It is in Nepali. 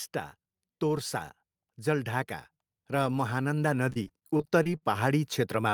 टिस्टा, तोर्सा, जलढाका र महानन्दा नदी उत्तरी पाहाडी क्षेत्रमा